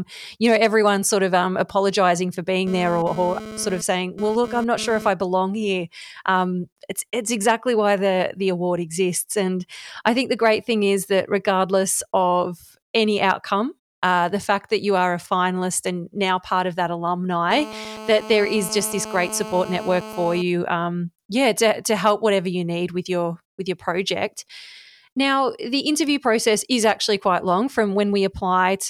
you know, everyone sort of um, apologizing for being there or, or, sort of saying, well, look, I'm not sure if I belong here. Um, it's, it's exactly why the, the award exists. And I think the great thing is that regardless of any outcome uh, the fact that you are a finalist and now part of that alumni, that there is just this great support network for you. Um, yeah, to, to help whatever you need with your with your project. Now, the interview process is actually quite long from when we apply